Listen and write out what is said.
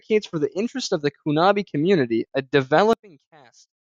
for the interests of the Kunabi community, a developing caste.